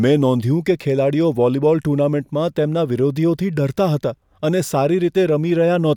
મેં નોંધ્યું કે ખેલાડીઓ વોલીબોલ ટુર્નામેન્ટમાં તેમના વિરોધીઓથી ડરતા હતા અને સારી રીતે રમી રહ્યા